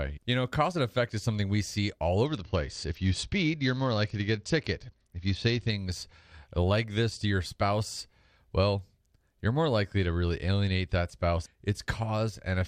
You know, cause and effect is something we see all over the place. If you speed, you're more likely to get a ticket. If you say things like this to your spouse, well, you're more likely to really alienate that spouse. It's cause and